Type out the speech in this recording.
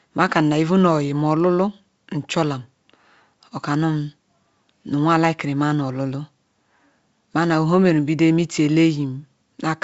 nkanura even mo oyi mo olulu cholam okanem nu wa ware ma nu olulu nha omeru bidoo emati eh zyim na